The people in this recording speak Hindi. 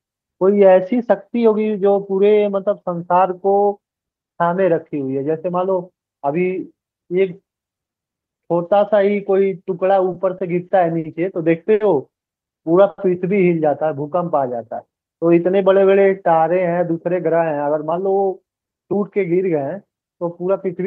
कोई ऐसी शक्ति होगी जो पूरे मतलब संसार को थामे रखी हुई है जैसे मान लो अभी एक छोटा सा ही कोई टुकड़ा ऊपर से गिरता है नीचे तो देखते हो पूरा पृथ्वी हिल जाता है भूकंप आ जाता है तो इतने बड़े बड़े तारे हैं दूसरे ग्रह हैं अगर मान लो वो टूट के गिर गए हैं तो पूरा पृथ्वी